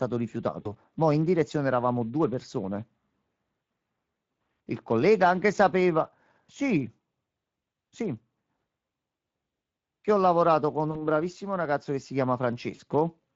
stato rifiutato. Noi in direzione eravamo due persone. Il collega anche sapeva, sì, sì, che ho lavorato con bravissimo ragazzo che si chiama Francesco.